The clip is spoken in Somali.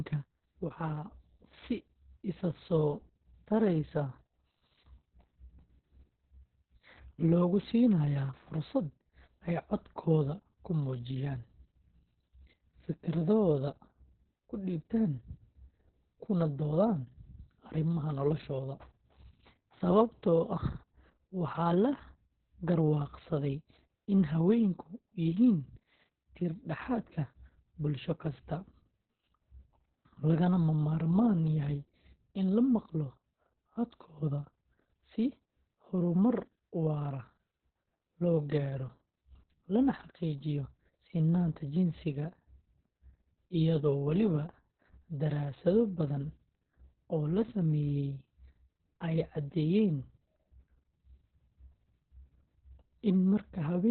waxaa si isa soo taraysa loogu siinayaa fursad ay codkooda ku muujiyaan, fikirkooda ku dhiibtaan, kuna doodaan arrimaha noloshooda, sababtoo ah waxaa la garwaaqsaday in haweenku yihiin tiir dhexaadka bulsho kasta, lagana ma maarmaan yahay in la maqlo codkooda si horumar waara loo gaaro, lana xaqiijiyo sinnaanta jinsiga, iyadoo weliba daraasado badan oo la sameeyay ay caddeeyeen in marka